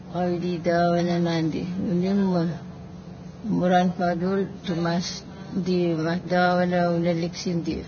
xawit di daxa wana nandi amu ran vagdul di mas daxa wana axu naalik sindia